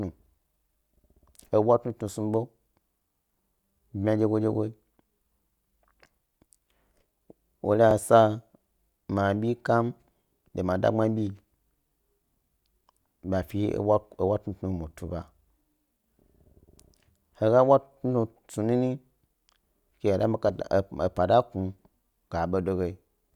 tnu, ebwa tnu tnu snu ɓo, bmya dye godye go, wori a sa ma abi kam de ma da gbma bi, bafi e ebwa tnu tnu mu tub a he ebwa tnu tnu snu nini keg a da maka, epa da kpmi ga bedo ge